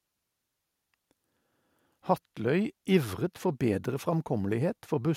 Hatløy ivret for bedre framkommelighet for